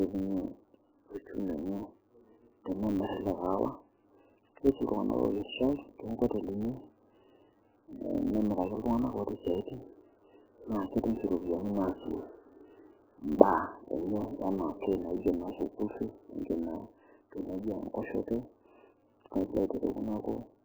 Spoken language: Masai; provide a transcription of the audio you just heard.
keilepunye uchumi enye tenemir ilkahawa, netii sii ltungaanak ook shai te nkotelini nemeiraki ltunganak otii siaatin ,naa ketum oshi iropiyiani naasie imbaa enye anaake naijo ne school fees naaijo naa ne nkosheke ajo si nanu pilo aitereu naa